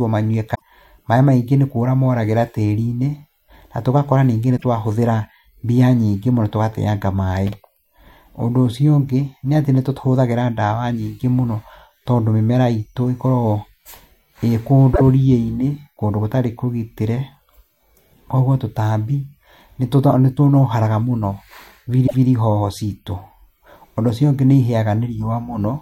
manyuĩka. Maĩ maingĩ nĩ kũra moragĩra tĩri-inĩ, na tũgakora nĩ twahũthĩra mbia nyingĩ mũno, na tũgateyanga maĩ. Ũndũ ũcio ũngĩ, nĩatĩ nĩtũkĩhũthagĩra ndawa nyingĩ mũno, tondũ mĩmera itũ, ĩkoragwo ĩkũndũ rũriĩ-inĩ, kũndũ gũtarĩ kũgitĩre. Koguo tũtambi, nĩ tũnohoraga mũno biribiri hoho ciitũ. Ũndũ ũcio ũngĩ, nĩ ihĩyaga nĩ riũwa mũno,